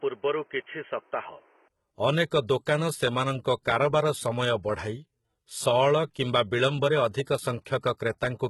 ପୂର୍ବରୁ କିଛି ସପ୍ତାହ, ଅନେକ ଦୋକାନ ସେମାନଙ୍କ କାରବାର ସମୟ ବଢ଼ାଇ, ସଅଳ କିମ୍ବା ବିଳମ୍ବରେ ଅଧିକ ସଂଖ୍ୟକ କ୍ରେତାଙ୍କୁ